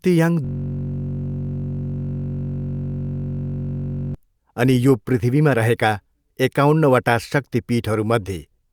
नार्तियाङ्ग अनि यो पृथ्वीमा रहेका एकाउन्नवटा शक्ति पीठहरूमध्ये